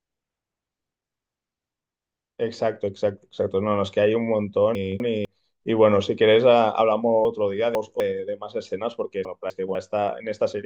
exacto, exacto, exacto. No, no, es que hay un montón y, y bueno, si quieres a- hablamos otro día de, de más escenas porque es que, bueno, para esta, en esta